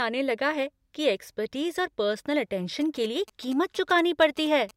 आने लगा है कि एक्सपर्टीस और पर्सनल अटेंशन के लिए कीमत चुकानी पड़ती है।